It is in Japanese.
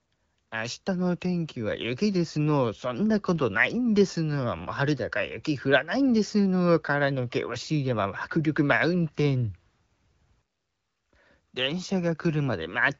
明日の天気は雪ですの。そんなことないんですの。もう春だから雪降らないんですの。からの険しい山迫力マウンテン。電車が来るまでマッ